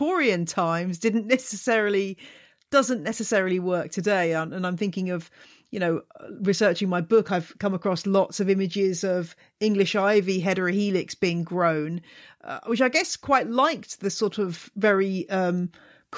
victorian times didn't necessarily doesn't necessarily work today and i'm thinking of you know, researching my book, I've come across lots of images of English ivy Hedera helix being grown, uh, which I guess quite liked the sort of very um,